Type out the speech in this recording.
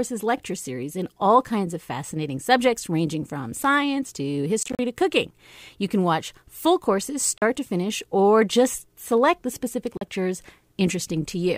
Courses lecture series in all kinds of fascinating subjects, ranging from science to history to cooking. You can watch full courses start to finish or just select the specific lectures interesting to you.